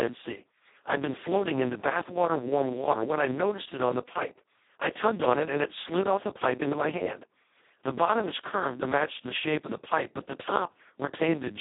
Dead Sea. I'd been floating in the bathwater warm water when I noticed it on the pipe. I tugged on it and it slid off the pipe into my hand. The bottom is curved to match the shape of the pipe, but the top retained the